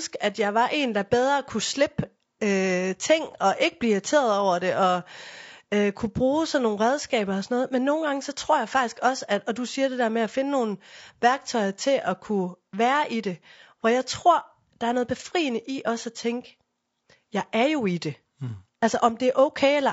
ønske, at jeg var en, der bedre kunne slippe øh, ting, og ikke blive irriteret over det, og øh, kunne bruge sådan nogle redskaber og sådan noget. Men nogle gange, så tror jeg faktisk også, at, og du siger det der med at finde nogle værktøjer til at kunne være i det, hvor jeg tror, der er noget befriende i også at tænke, jeg er jo i det. Mm. Altså, om det er okay eller